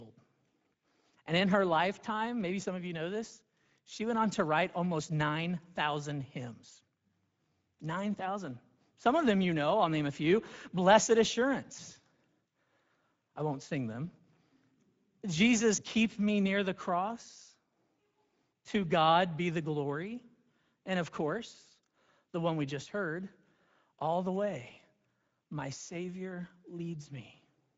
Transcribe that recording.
old. And in her lifetime, maybe some of you know this, she went on to write almost 9,000 hymns. 9,000. Some of them you know, I'll name a few. Blessed Assurance. I won't sing them. Jesus, keep me near the cross. To God be the glory. And of course, the one we just heard, all the way, my Savior leads me.